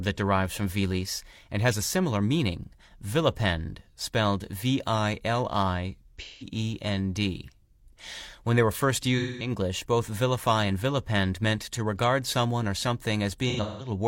that derives from vilis and has a similar meaning, vilipend, spelled V I L I E N D. When they were first used English, both vilify and vilipend meant to regard someone or something as being of little